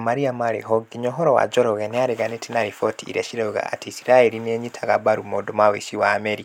marĩa marĩ ho nginya uhoro wa Njoroge nĩ areganĩte na riboti iria cirauga atĩ Isiraeli nĩ ĩnyitaga mbaru maũndũ ma ũici wa Amerika.